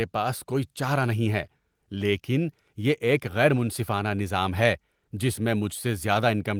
پاس کوئی چارہ نہیں ہے، لیکن یہ ایک غیر منصفانہ نظام ہے جس میں مجھ سے زیادہ انکم